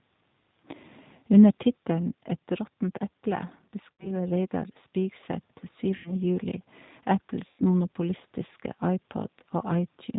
Under tittelen "Et råttent eple" beskriver Reidar Spigseth 7. juli Apples monopolistiske iPod- og